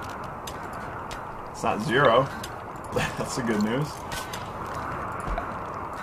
It's not zero. That's the good news.